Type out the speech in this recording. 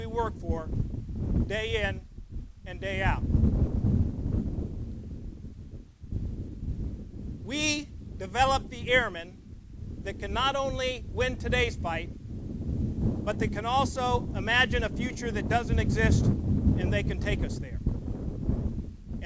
we work for day in and day out. We develop the airmen that can not only win today's fight, but they can also imagine a future that doesn't exist and they can take us there.